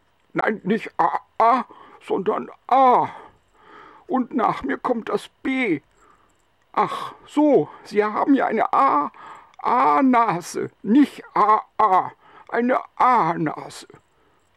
Nein, nicht A, A, sondern A und nach mir kommt das B. Ach so, Sie haben ja eine A, A-Nase, nicht A-A, eine A-Nase.